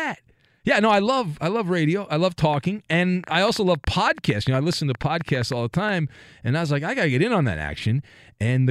that? Yeah, no, I love I love radio. I love talking, and I also love podcasts. You know, I listen to podcasts all the time, and I was like, I gotta get in on that action. And the